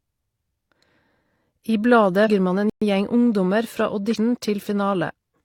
I bladet følger man en gjeng ungdommer fra audition til finale.